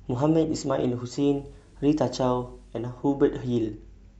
Mohamed Ismail Hussain Rita Chao and Hubert Hill